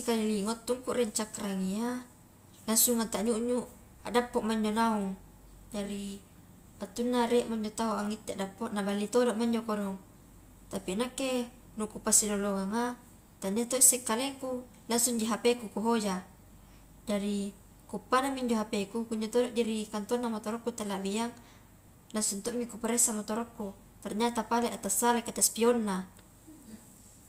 sikali liwa attungku reng cakrang iya, langsunga ta nyunyu a dappoma njo naung, jari attunna rie mo njo tau angitte dappo naballi todo ma injo kodong tapi nakke nu kupasilolonganga tania to isse kalengku, langsungji hpku ku hoja jari ku uppanami injo kunjo todo ji ri kantongna motorokku tala biang lansung to mi ku paressa motorku, ternyata pale a tassalai kaca spionna.